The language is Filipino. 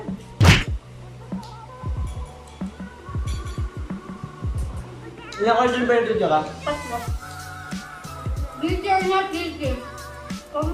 Ilan ba yung video ka? Tatlo. Guilty or not guilty? Huwag